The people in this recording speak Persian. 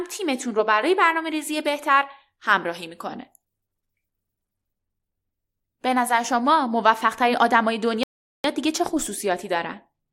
تیمتون رو برای برنامه ریزی بهتر همراهی میکنه. به نظر شما موفقترین آدمای دنیا دیگه چه خصوصیاتی دارن؟